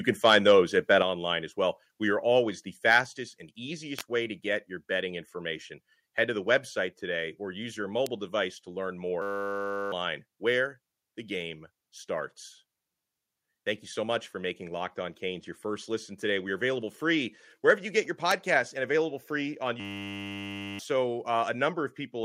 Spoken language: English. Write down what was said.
can find those at Bet Online as well. We are always the fastest and easiest way to get your betting information. Head to the website today or use your mobile device to learn more. Online, where the game starts. Thank you so much for making Locked On Canes your first listen today. We are available free wherever you get your podcasts and available free on so uh, a number of people